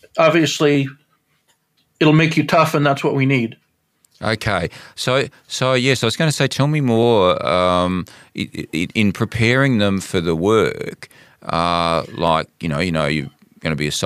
obviously it'll make you tough, and that's what we need. Okay, so so yes, I was going to say, tell me more um, in preparing them for the work. Uh, like you know, you know, you're going to be